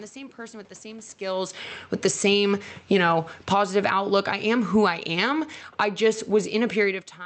the same person with the same skills, with the same, you know, positive outlook. I am who I am. I just was in a period of time